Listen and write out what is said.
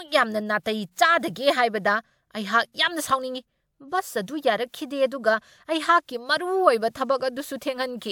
ꯌꯥꯝꯅ ꯅꯥꯇꯩ ꯆꯥꯗꯒꯦ ꯍꯥꯏꯕꯗ ꯑꯩꯍꯥꯛ ꯌꯥꯝꯅ ꯁꯥꯎꯅꯤꯡꯢ ꯫ ꯕꯁ ꯑꯗꯨ ꯌꯥꯔꯛꯈꯤꯗꯦ ꯑꯗꯨꯒ ꯑꯩꯍꯥꯛꯀꯤ ꯃꯔꯨꯑꯣꯏꯕ ꯊꯕꯛ ꯑꯗꯨꯁꯨ ꯊꯦꯡꯍꯟꯈꯤ